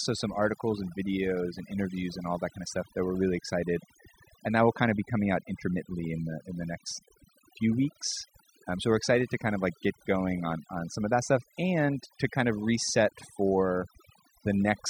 so some articles and videos and interviews and all that kind of stuff that we're really excited and that will kind of be coming out intermittently in the in the next few weeks um, so we're excited to kind of like get going on on some of that stuff and to kind of reset for the